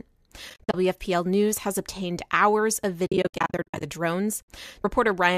WFPL News has obtained hours of video gathered by the drones. Reporter Ryan